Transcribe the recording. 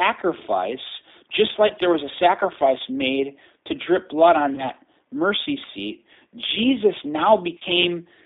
sacrifice, just like there was a sacrifice made to drip blood on that mercy seat. Jesus now became